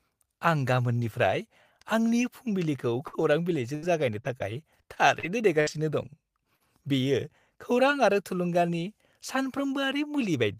आं गामोननिफ्राय आंनि फुंबिलिखौ खौरां बिलाइजों जागायनो थाखाय थारैनो नेगासिनो दं। बेयो खौरां आरो थुलुंगानि सानफ्रोम्बोआरि मुलि बायदि।